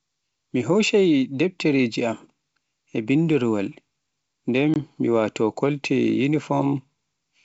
mi hoccai defreji am, a bindorwal, nden mi wato kolte uniform